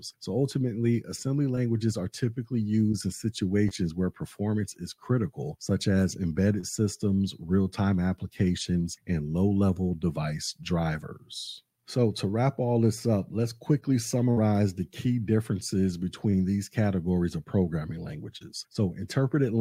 So ultimately, assembly languages are typically used in situations where performance is critical, such as embedded systems, real time applications, and low level device drivers. So, to wrap all this up, let's quickly summarize the key differences between these categories of programming languages. So, interpreted